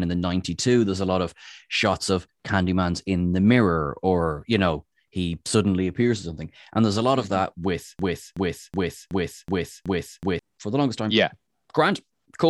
in the 92 there's a lot of shots of candymans in the mirror or you know he suddenly appears or something. And there's a lot of mm-hmm. that with for the longest time, yeah, Grant,